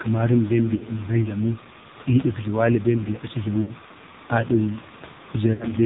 kəmarən bem be aci jləwu adən kujeran